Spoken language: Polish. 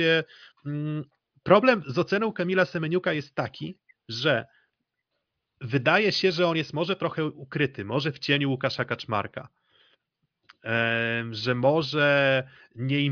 mm, problem z oceną Kamila Semeniuka jest taki, że wydaje się, że on jest może trochę ukryty, może w cieniu Łukasza Kaczmarka, że może nie